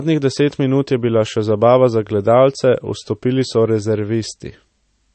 Zadnjih deset minut je bila le še zabava za gledalce, vstopili so rezervisti.